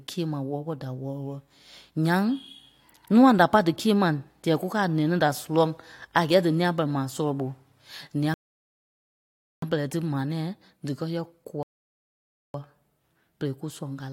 díkîe ma wɔlɔ wɔlɔ da wɔlɔ wɔlɔ. Ǹyaŋ, nûa da pâ díkîe ma dîɛ kú káa a nɛnî da surɔ̂ŋ a gɛ́ɛ dí nîa pɛlɛɛ ma sɔlɔ ɓó, ǹyaŋ nîa pɛlɛɛi tí maa nɛ̃ɛi díkɛ yɛ̂ɛ kûa berei kú sɔŋ káa